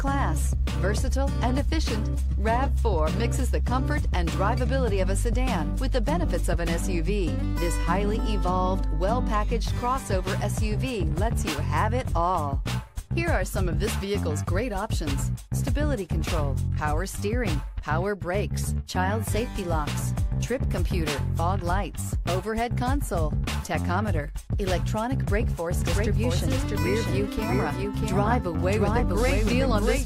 class. Versatile and efficient, RAV4 mixes the comfort and drivability of a sedan with the benefits of an SUV. This highly evolved, well-packaged crossover SUV lets you have it all. Here are some of this vehicle's great options. Stability control, power steering, power brakes, child safety locks, trip computer, fog lights, overhead console, tachometer, electronic brake force distribution, rear view camera. Drive away with a great deal on this